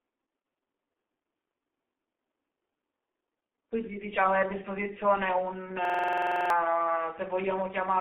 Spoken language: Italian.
Quindi diciamo è a disposizione un, eh, se vogliamo chiamarlo